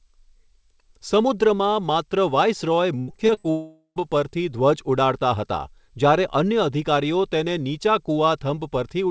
સમુદ્રમાં, માત્ર વાઈસરોય મુખ્ય પરથી ધ્વજ ઉડાડતા હતા, જ્યારે અન્ય અધિકારીઓ તેને નીચા કૂવાથંભ પરથી